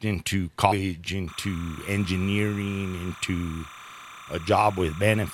into college, into engineering, into a job with